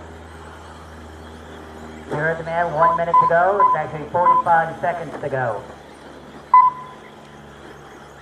Here is the man, one minute to go. It's actually 45 seconds to go.